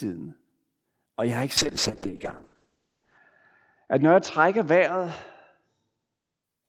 siden. Og jeg har ikke selv sat det i gang. At når jeg trækker vejret,